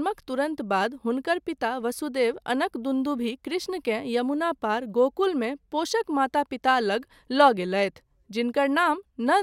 जन्मक तुरन्त बाद हुनकर पिता वसुदेव अनकदुन्दुभी कृष्णकेँ यमुना पार, गोकुलमे पोषक माता पिता लग लऽ गेलथि, जिनकर नाम नन्द